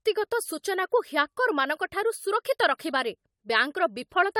ବ୍ୟକ୍ତିଗତ ସୂଚନାକୁ ହ୍ୟାକର୍‌ମାନଙ୍କ ଠାରୁ ସୁରକ୍ଷିତ ରଖିବାରେ ବ୍ୟାଙ୍କର ବିଫଳତା